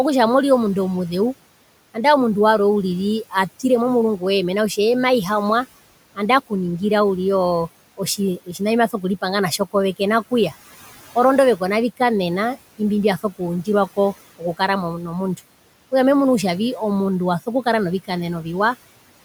okutja morire omundu omuzeu andae omundu warwe uriri atire momurunguwe mena rokutja eye maihamwa andae okuningira uriri ooo otjina tjimaso kuripanga natjo kove kena kuya orondu ove kona vikanena imbi mbiaso kuundjirwako okukara no momundu okutja memunu kutjavi omundu wasokukara novikanena oviwa